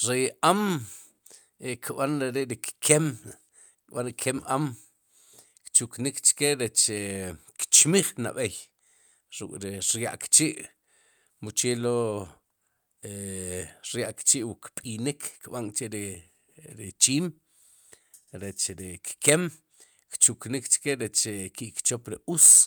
ri am kb'an re ri kkem ri kkem am kchuknik chke rec kchmij nab'ey ruk'rya'l kchi' uhe lo ruk'rya'l kchi' kb'inik kbám k'chi'ri chiim rech ri kkem kchuknik chke rech ri ke kchop ri us